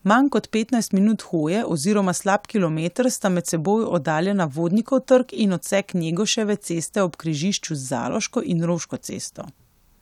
Manj kot petnajst minut hoje oziroma slab kilometer sta med seboj oddaljena Vodnikov trg in odsek Njegoševe ceste ob križišču z Zaloško in Roško cesto.